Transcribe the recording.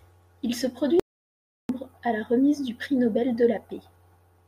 Ils se produisent décembre à la remise du prix Nobel de la paix.